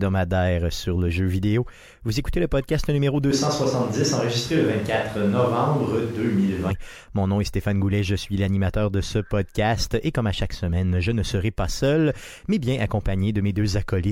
hebdomadaire sur le jeu vidéo. Vous écoutez le podcast numéro 270 enregistré le 24 novembre 2020. Mon nom est Stéphane Goulet, je suis l'animateur de ce podcast et comme à chaque semaine, je ne serai pas seul, mais bien accompagné de mes deux acolytes